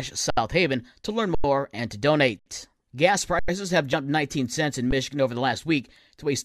haven to learn more and to donate. Gas prices have jumped 19 cents in Michigan over the last week to a